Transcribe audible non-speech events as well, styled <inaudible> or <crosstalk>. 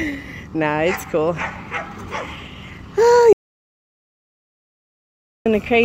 <laughs> nah it's cool oh been a